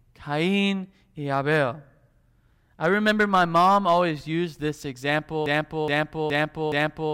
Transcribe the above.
Caín y Abel. I remember my mom always used this example